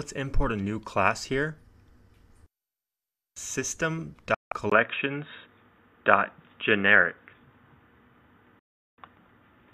let's import a new class here. System.collections.generic.